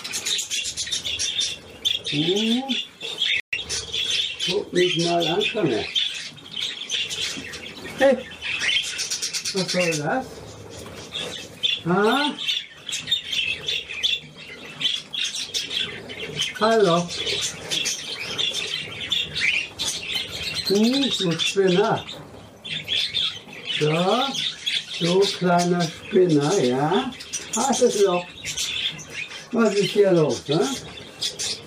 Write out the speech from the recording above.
Hm? Guck mich mal an, komm her. Hey, was soll das? Ah. Hallo. Nicht du Spinner. So, so kleiner Spinner, ja. Hast es Loch. Was ist hier los, ne?